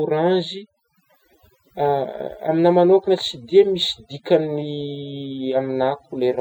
ôranzy aminah manôkagna tsy dia misy dikagny aminah kolera